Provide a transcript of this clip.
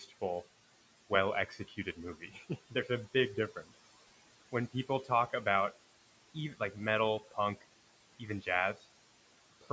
tasteful, well executed movie. There's a big difference. When people talk about even like metal, punk, even jazz,